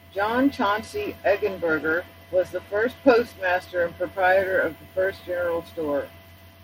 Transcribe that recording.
John Chauncey Eggenberger was the first postmaster and proprietor of the first general store.